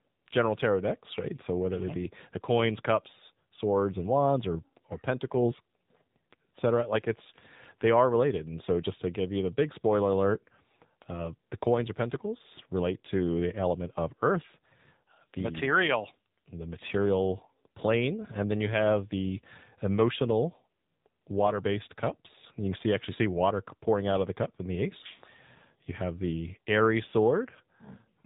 general tarot decks, right? So whether they mm-hmm. be the coins, cups, swords, and wands, or or pentacles, etc. Like it's they are related, and so just to give you the big spoiler alert, uh, the coins or pentacles relate to the element of earth, the material, the material plane, and then you have the emotional water-based cups. And you can see actually see water pouring out of the cup in the ace. You have the airy sword,